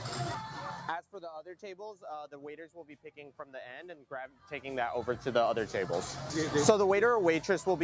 As for the other tables, uh, the waiters will be picking from the end and grab taking that over to the other tables. So the waiter or waitress will be